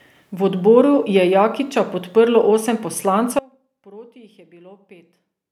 V odboru je Jakiča podprlo osem poslancev,